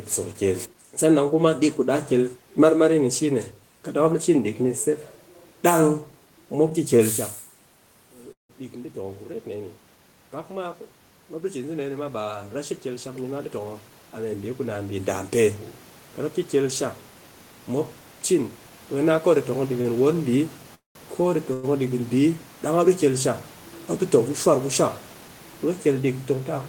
so kiken, sa nan kuma ɗik ni ku daa kel sang marmari ni shine kat dang mop ni cin ni se dang mop di kyel shak ɓe dik ni ɗitong a kuret dee ni, pak ma mop ɗi cin sɨse bii ndam pe, kat mop ɗi kel shak, mop ɗi tong ku shuwar ku shak, ɓe ka kel ɗik tong ta a